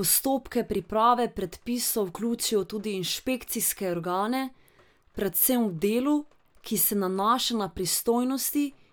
postopke priprave predpisov vključijo tudi inšpekcijske organe, predvsem v delu, ki se nanaša na pristojnosti